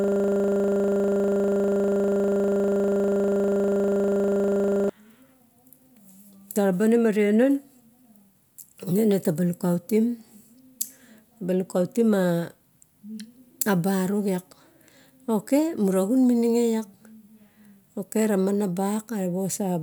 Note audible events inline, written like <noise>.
lukautim gareba lukautim, <noise> taba lukautim <noise> a barok iak, ok mura xan mininge lak. Ok eramara bak e vos a